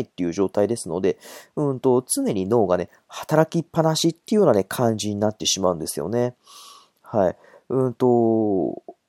っていう状態ですので、うんと常に脳がね働きっぱなしっていうようなね感じになってしまうんですよね。はい、うんと